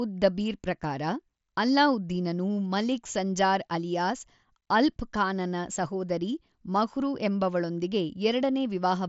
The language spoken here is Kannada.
ಪ್ರಕಾರ, ಅಲ್ಲಾವುದ್ದೀನನು ಮಲಿಕ್ ಸಂಜಾರ್ ಅಲಿಯಾಸ್ ಅಲ್ಪ್ ಖಾನನ ಸಹೋದರಿ ಮಹ್ರು ಎಂಬವಳೊಂದಿಗೆ ಎರಡನೇ